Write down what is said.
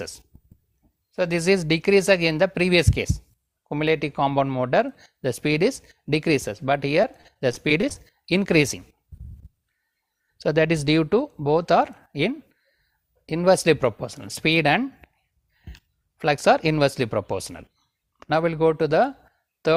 So, this is decrease again the previous case cumulative compound motor the speed is decreases but here the speed is increasing. So, that is due to both are in inversely proportional speed and flux are inversely proportional. Now, we will go to the